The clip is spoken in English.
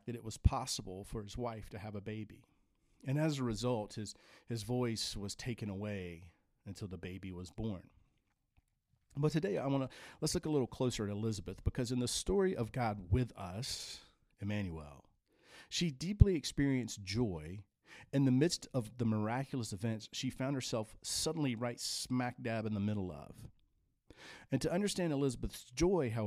that it was possible for his wife to have a baby. And as a result, his, his voice was taken away until the baby was born. But today I want to let's look a little closer at Elizabeth because in the story of God with us, Emmanuel, she deeply experienced joy. In the midst of the miraculous events, she found herself suddenly right smack dab in the middle of. And to understand Elizabeth's joy,